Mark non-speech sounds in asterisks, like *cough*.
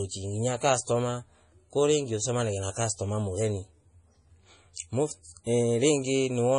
nginya customer. kuu ningi ucemanagia na customer mutheri. *hesitation* Ringi